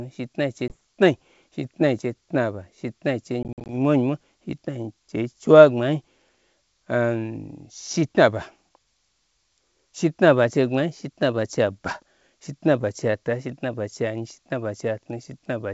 shitnai chei tna, shitnai chei tna ba, shi tnai chei nyimwa nyi mwa, shitnai chei chiew gbma yi shitna ba. Shitnaba chei gbmanyi, shi tnaba chei aba, shitnaba chei ata, shitnaba chei anyi, shitnaba chei atnu, shitnaba